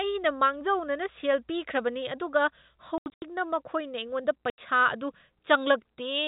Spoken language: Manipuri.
ꯑꯩꯅ ꯃꯥꯡꯖꯧꯅꯅ ꯁꯦꯜ ꯄꯤꯈ꯭ꯔꯕꯅꯤ, ꯑꯗꯨꯒ ꯍꯧꯖꯤꯛꯅ ꯃꯈꯣꯏꯅ ꯑꯩꯉꯣꯟꯗ ꯄꯩꯁꯥ ꯑꯗꯨ ꯆꯪꯂꯛꯇꯦ